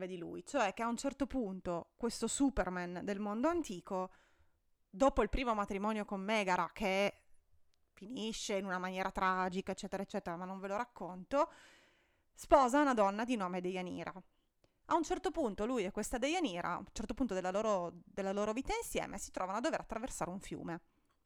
di lui, cioè che a un certo punto questo Superman del mondo antico dopo il primo matrimonio con Megara, che finisce in una maniera tragica, eccetera, eccetera, ma non ve lo racconto, sposa una donna di nome Deianira. A un certo punto lui e questa Deianira, a un certo punto della loro, della loro vita insieme, si trovano a dover attraversare un fiume.